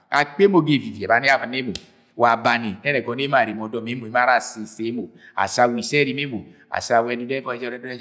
akpi emo ga evivi abbani ya avɨna emo. Wa abani ẹrẹ ẹgọnọ ye emo ara areme ọdọm emo, emo are assẹ issẹ emo, assẹ awa issẹ ẹrimi emo, ẹssẹ ẹdudu ejara edudu